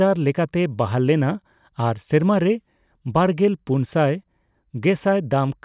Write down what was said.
ᱞᱮᱠᱟᱛᱮᱭ ᱵᱚᱦᱟᱞ ᱞᱮᱱᱟ ᱟᱨ ᱥᱮᱨᱢᱟ ᱨᱮ ᱵᱟᱨᱜᱮᱞ ᱯᱩᱱ ᱥᱟᱭ ᱜᱮᱥᱟᱭ ᱫᱟᱢ